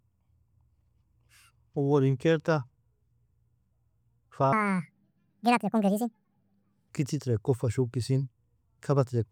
Awol in kail ka fa gera trek kon gerisin, kitti terk kon fa shokisin, kapa terk